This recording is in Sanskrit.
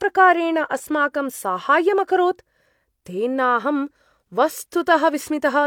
प्रकारेण अस्माकं साहाय्यं अकरोत्, तेनाहं वस्तुतः विस्मितः